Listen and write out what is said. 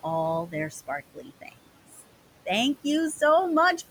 all their sparkly things. Thank you so much for